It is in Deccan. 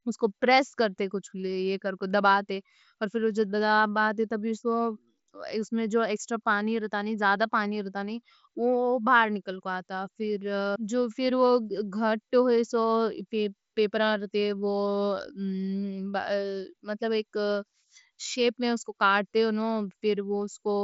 اس کو پریس کرتے دباتے اور جدھ بڑا۔ باتے تب اس میں جو ایکسٹرا پانی رہتا نہیں زیادہ پانی رہتا۔ نہیں وہ باہر نکل کے آتا پھر جو پھر وہ گھٹ ہوتے۔ پیپر رہتے وہ مطلب ایک شیپ میں اس کو کاٹتے پھر وہ۔ اس کو